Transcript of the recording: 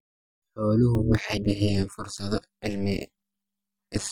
Xooluhu waxay bixiyaan fursado